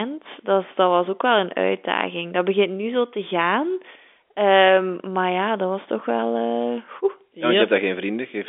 kent, dat, is, dat was ook wel een uitdaging. Dat begint nu zo te gaan. Ehm, maar ja, dat was toch wel. Eh, je hebt daar geen vrienden, geen